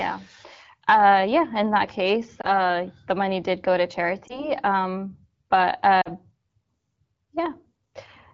yeah uh, yeah in that case uh, the money did go to charity um, but uh, yeah